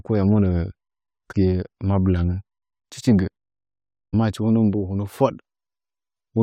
hiya monə kɨsɨgɨye mabɨkangən tichi gə amma a hunə mɨ mboə gwad ko